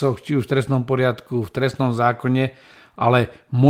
či už v trestnom poriadku, v trestnom zákone, ale moje